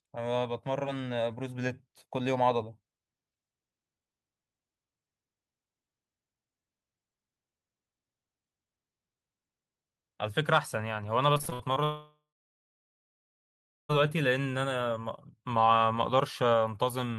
انا بتمرن بروس بليت كل يوم عضلة على فكرة احسن يعني هو انا بس بتمرن دلوقتي لان انا ما ما ما اقدرش انتظم